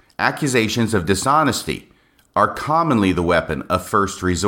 Accusations of dishonesty are commonly the weapon of first